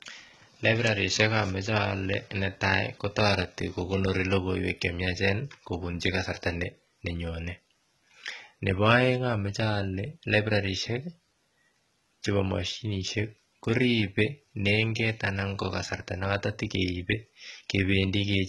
Librarishek imoche ole netai kokonori lolgoiwek chemiacheni kobunchi kasarta nenyone nepo oeng amoche ole librarishek chepo moshinishek koripe nenget anan ko kasarta notok chetekeibe kebendi